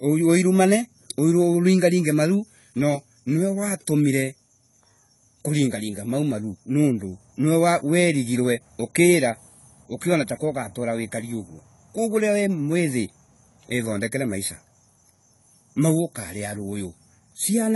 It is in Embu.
uirumane, uringaringe maru, no niwe watumire kuringaringa mau maru nundu niwe werigirwe, ukiira, ukiona nirako ugatura wikari uguo. Koguo riria wi mwithi, ithondekere maisa maku, mau ukaria ruyi ciana